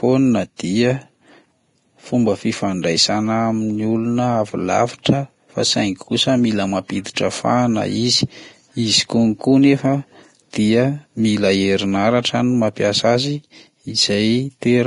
telefaonina dia: fomba fifandraisana amin'ny olona avy lavitra fa saingy kosa mila mampiditra fahana izy, izy konko nefa dia mila herinaratra no mampiasa azy, izay